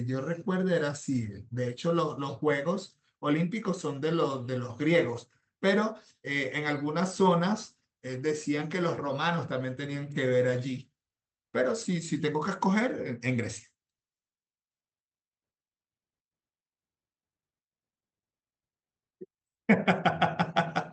yo recuerde era así. De hecho, lo- los Juegos Olímpicos son de los, de los griegos, pero eh, en algunas zonas eh, decían que los romanos también tenían que ver allí. Pero sí, si tengo que escoger, en, en Grecia.